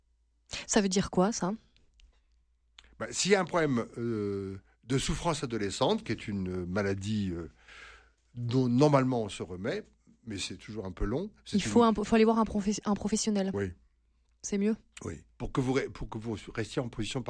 Ça veut dire quoi, ça ben, S'il y a un problème de souffrance adolescente, qui est une maladie dont normalement on se remet, mais c'est toujours un peu long. Il faut, aller voir un, un professionnel. Oui. C'est mieux. Oui, pour que, vous, pour que vous restiez en position